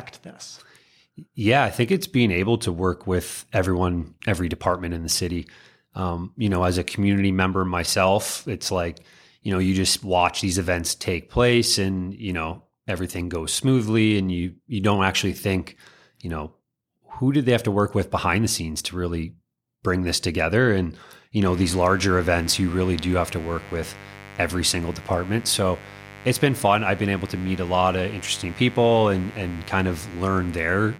this. Yeah, I think it's being able to work with everyone, every department in the city. Um, you know, as a community member myself, it's like, you know, you just watch these events take place and, you know, everything goes smoothly and you you don't actually think, you know, who did they have to work with behind the scenes to really bring this together and you know these larger events you really do have to work with every single department. So it's been fun. I've been able to meet a lot of interesting people and and kind of learn their